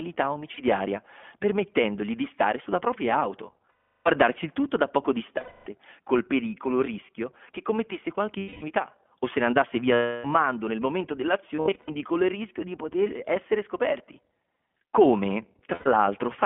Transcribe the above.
abilità omicidiaria, permettendogli di stare sulla propria auto, guardarsi il tutto da poco distante, col pericolo rischio che commettesse qualche ingenuità o se ne andasse via sgommando nel momento dell'azione e quindi col rischio di poter essere scoperti. Come, tra l'altro,